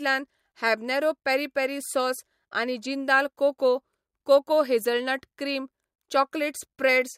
habanero peri peri sauce आनी Jindal coco coco hazelnut cream chocolate spreads